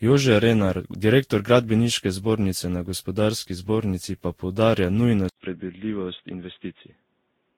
Jože Renar, direktor gradbeniške zbornice na Gospodarski zbornici, pa poudarja nujnost predvidljivosti investicij.